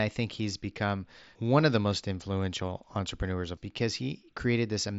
I think he's become one of the most influential entrepreneurs is because he created this